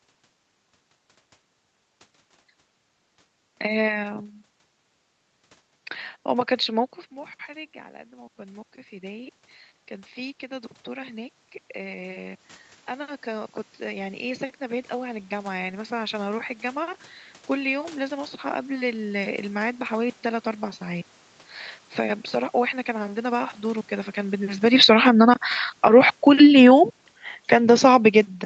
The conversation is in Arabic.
آه هو ما كانش موقف محرج على قد ما هو كان موقف يضايق كان في كده دكتورة هناك آه، انا ك- كنت يعني ايه ساكنه بعيد قوي عن الجامعه يعني مثلا عشان اروح الجامعه كل يوم لازم اصحى قبل ال- الميعاد بحوالي 3 4 ساعات فبصراحه واحنا كان عندنا بقى حضور وكده فكان بالنسبه لي بصراحه ان انا اروح كل يوم كان ده صعب جدا